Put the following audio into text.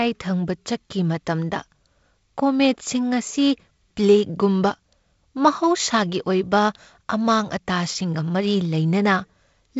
ꯊꯪꯕ ꯆꯛꯀꯤ ꯃꯇꯝꯗ ꯀꯣꯃꯦꯠꯁꯤꯡ ꯑꯁꯤ ꯄ꯭ꯂꯦꯒꯒꯨꯝꯕ ꯃꯍꯧꯁꯥꯒꯤ ꯑꯣꯏꯕ ꯑꯃꯥꯡ ꯑꯇꯥꯁꯤꯡꯒ ꯃꯔꯤ ꯂꯩꯅꯅ